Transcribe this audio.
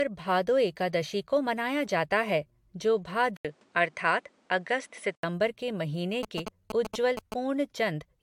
भादो एकादशी को मनाया जाता है, जो भाद्र अर्थात् अगस्त सितंबर के महीने के उज्ज्वल पूर्णचंद